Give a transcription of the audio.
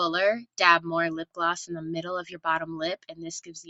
fuller, dab more lip gloss in the middle of your bottom lip, and this gives the